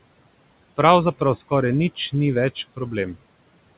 Pravzaprav skoraj nič ni več problem.